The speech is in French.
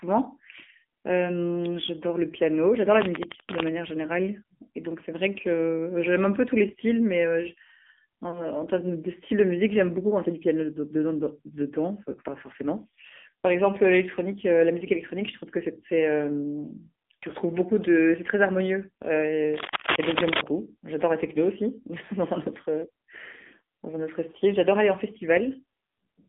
souvent. Euh, j'adore le piano, j'adore la musique de manière générale, et donc c'est vrai que euh, j'aime un peu tous les styles, mais euh, je- en, en termes de style de musique, j'aime beaucoup quand il y a du piano dedans, dedans- dedans, euh, pas forcément. Par exemple, l'électronique, euh, la musique électronique, je trouve que c'est, c'est, euh, tu retrouves beaucoup de, c'est très harmonieux. euh, et et donc j'aime beaucoup. J'adore la techno aussi, dans un autre, dans un autre style. J'adore aller en festival.